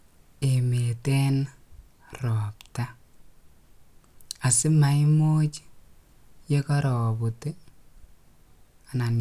emet en robta asimaimuch yekorobut anan